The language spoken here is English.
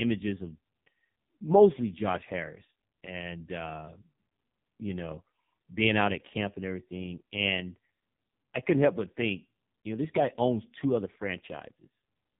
images of mostly Josh Harris and uh, you know being out at camp and everything, and I couldn't help but think, you know, this guy owns two other franchises,